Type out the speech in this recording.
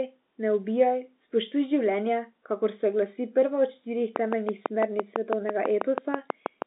ne ubijaj, spoštuj življenje, kakor se glasi prva od štirih temeljnih smernic svetovnega etosa